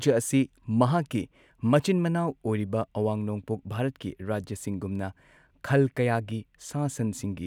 ꯑꯁꯤ ꯃꯍꯥꯛꯀꯤ ꯃꯆꯤꯟ ꯃꯅꯥꯎ ꯑꯣꯏꯔꯤꯕ ꯑꯋꯥꯡ ꯅꯣꯡꯄꯣꯛ ꯚꯥꯔꯠꯀꯤ ꯔꯥꯖ꯭ꯌꯁꯤꯡꯒꯨꯝꯅ ꯈꯜ ꯀꯌꯥꯒꯤ ꯁꯥ ꯁꯟꯁꯤꯡꯒꯤ